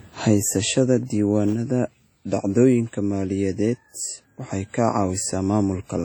Haysashada diiwaannada dhacdooyinka maaliyadeed waxay ka caawisaa maamulka